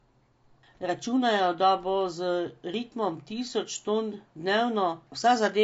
Računajo, da bo z ritmom tisoč ton dnevno vsa zadeva